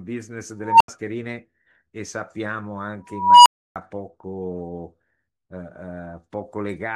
business delle mascherine e sappiamo anche poco, eh, eh, poco